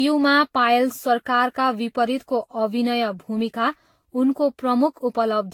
you मा पायल सरकारका विपरीतको अभिनय भूमिका उनको प्रमुख उपलब्धि